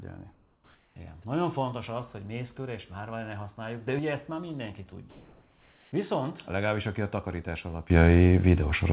figyelni? Igen. Nagyon fontos az, hogy mészkőre és márvány ne használjuk, de ugye ezt már mindenki tudja. Viszont... Legalábbis aki a takarítás alapjai videósorozatot